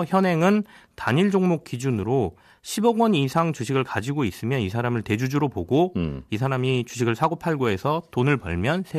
현행은 단일 종목 기준으로 10억 원 이상 주식을 가지고 있으면 이 사람을 대주주로 보고 음. 이 사람이 주식을 사고 팔고 해서 돈을 벌면